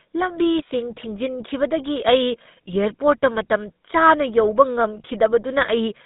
ꯂꯝꯕꯤꯁꯤꯡ ꯊꯤꯡꯖꯤꯟꯈꯤꯕꯗꯒꯤ ꯑꯩ ꯑꯦꯔꯄꯣꯔꯠꯇ ꯃꯇꯝ ꯆꯥꯅ ꯌꯧꯕ ꯉꯝꯈꯤꯗꯕꯗꯅ ꯑꯩ